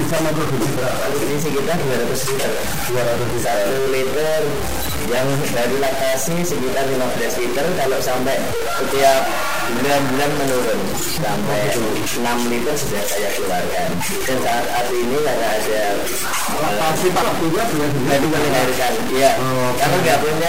bisa memproduksi berapa? Produksi kita 200 liter. 200 liter. 1 liter yang baru laktasi sekitar 15 liter kalau sampai setiap bulan-bulan menurun sampai 6 liter sudah saya keluarkan dan saat saat ini karena ada laktasi uh, itu artinya dia sendiri baru melahirkan ya oh, kalau nggak punya